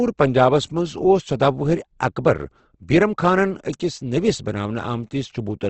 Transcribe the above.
پنجابس منٛزاوس ژۄداہ وُہُر اکبر بیرم خانن أکِس نٔوس بناونہٕ أمتس چبوتر